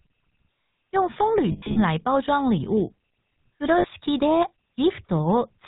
用风铝巾来包装礼物。プロシキでギフトを